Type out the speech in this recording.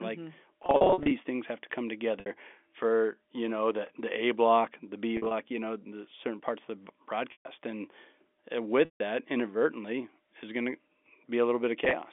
Like mm-hmm. all these things have to come together for, you know, the, the A block, the B block, you know, the certain parts of the broadcast. And uh, with that, inadvertently, is going to be a little bit of chaos.